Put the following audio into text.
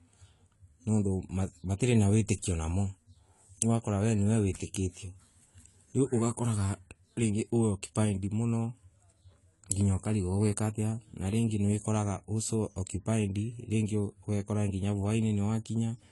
matira menda nundu matire na witikio nao ugakora wi occupied muno ugakora nginya kivwai niagiakinya